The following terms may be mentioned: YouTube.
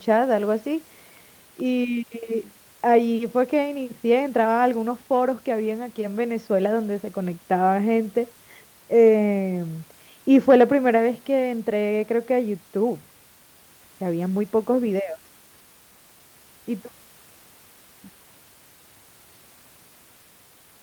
chat, algo así. Y allí fue que inicié, entraba a algunos foros que habían aquí en Venezuela donde se conectaba gente. Eh, y fue la primera vez que entré, creo que a YouTube, que había muy pocos videos. ¿Y tú?